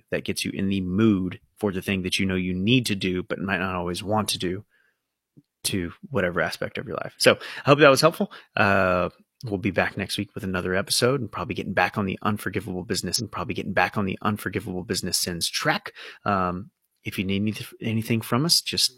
that gets you in the mood for the thing that you know you need to do but might not always want to do to whatever aspect of your life. So I hope that was helpful. Uh, we'll be back next week with another episode and probably getting back on the unforgivable business sins track. Um, if you need anything from us, just